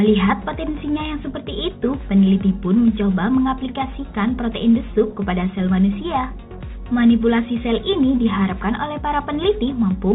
Melihat potensinya yang seperti itu, peneliti pun mencoba mengaplikasikan protein soup kepada sel manusia. Manipulasi sel ini diharapkan oleh para peneliti mampu